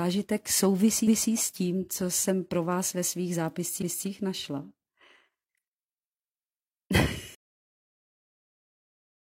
zážitek souvisí s tím, co jsem pro vás ve svých zápiscích našla?